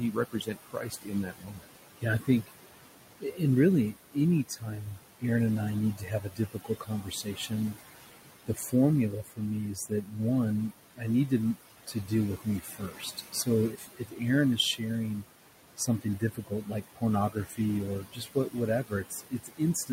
he represent Christ in that moment? Yeah, I think, and really, any time Erin and I need to have a difficult conversation, the formula for me is that one, I need to to deal with me first. So if if Erin is sharing something difficult like pornography or just what whatever, it's it's instantly